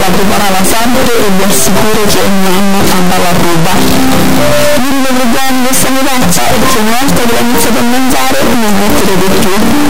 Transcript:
la preparava sempre e vi assicuro che ogni anno andava a ruba. L'unico problema di questa focaccia è che una volta che la iniziate a mangiare non smetterete più.